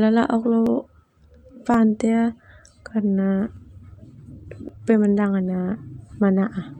Lalaok lo pantai karna pemandangan manaa.